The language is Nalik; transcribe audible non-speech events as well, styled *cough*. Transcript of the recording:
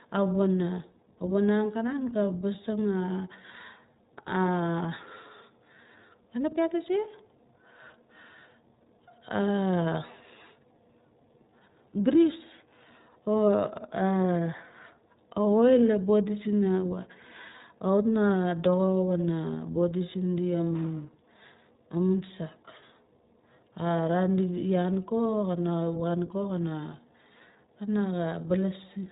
axuna axuna angkanan ka behzing *hesitation* gana piaat aaxe *hesitation* gris o aa oil la body sina kawit na doxo wana body sindia amun saak. Araan di yaan ko kana wan ko kana baalas.